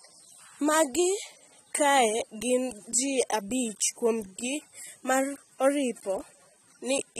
magi kae gin ji abich kuom gi ma oripo ni